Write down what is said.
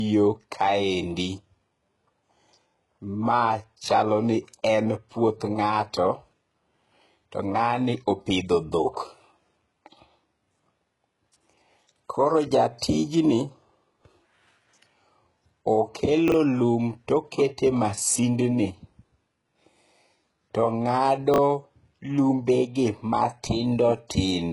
kaendi. Ma chalo ni en puoth ng'ato. To ng'ani opidho dhok. Kor jatij ni okelo lum tokete masind ni to ng'ado lumbe gi matindo tindo.